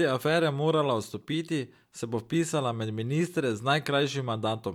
afere morala odstopiti, se bo vpisala med ministre z najkrajšim mandatom.